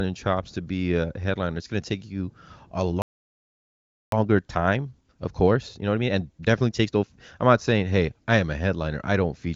your chops to be a headliner. It's gonna take you a longer time of course. You know what I mean? And definitely takes those. I'm not saying, hey, I am a headliner. I don't feature.